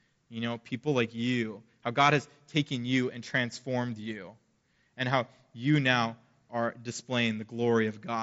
You know, people like you. How God has taken you and transformed you. And how you now are displaying the glory of God